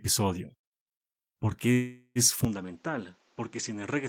episodio, porque es fundamental, porque sin el reggaetón o la